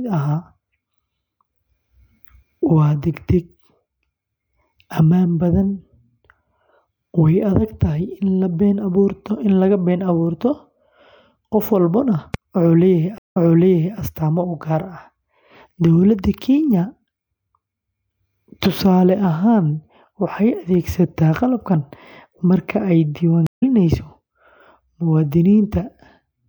ah: waa degdeg, ammaan badan, way adag tahay in la been abuurto, qof walbana wuxuu leeyahay astaamo u gaar ah. Dowladda Kenya, tusaale ahaan, waxay adeegsataa qalabkan marka ay diiwaan gelinayso muwaadiniinta.